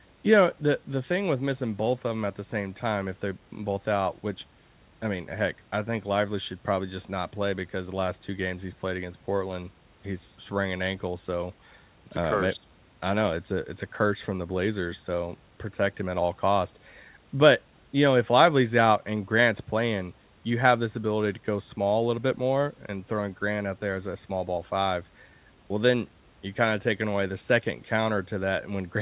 You know the the thing with missing both of them at the same time, if they're both out, which I mean, heck, I think Lively should probably just not play because the last two games he's played against Portland, he's sprained an ankle. So it's a uh, curse. Uh, I know it's a it's a curse from the Blazers. So protect him at all cost. But you know, if Lively's out and Grant's playing, you have this ability to go small a little bit more and throwing Grant out there as a small ball five. Well, then you kind of taken away the second counter to that when